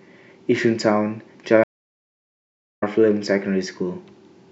Yishun Town Jalan Northland Secondary School